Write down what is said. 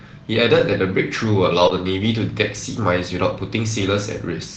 he added that the breakthrough will allow the navy to detect sea mines without putting sailors at risk